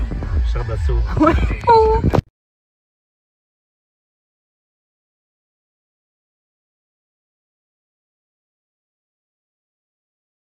Char d'assaut.